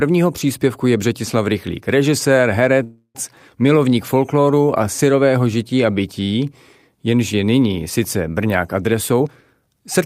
prvního příspěvku je Břetislav Rychlík, režisér, herec, milovník folkloru a syrového žití a bytí, jenž je nyní sice Brňák adresou,